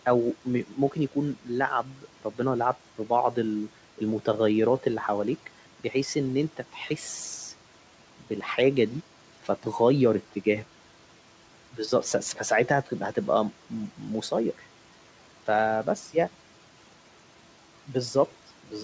او م- ممكن يكون لعب ربنا لعب في بعض ال- المتغيرات اللي حواليك بحيث ان انت تحس بالحاجة دي فتغير اتجاهك بالظبط س- فساعتها هتبقى هتبقى م- مسير فبس يعني بالظبط بز-